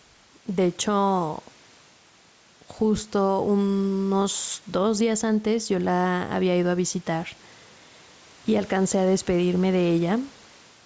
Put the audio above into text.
De hecho, justo unos dos días antes yo la había ido a visitar y alcancé a despedirme de ella.